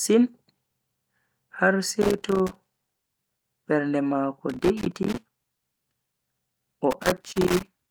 har seto bernde mako de'iti o acchi